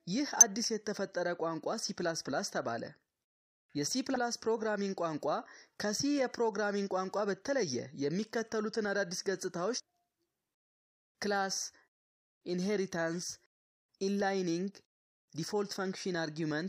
ይህ አዲስ የተፈጠረ ቋንቋ ሲ ተባለ። የሲ ፕሮግራሚንግ ቋንቋ ከሲ የፕሮግራሚንግ ቋንቋ በተለየ የሚከተሉትን አዳዲስ ገጽታዎች ክላስ፣ ኢንሄሪታንስ፣ ኢንላይኒንግ፣ ዲፎልት ፈንክሽን አርጊመንት፣